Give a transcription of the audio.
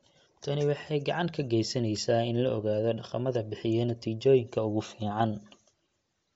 Tani waxay gacan ka geysaneysaa in la ogaado dhaqamada bixiya natiijooyinka ugu fiican.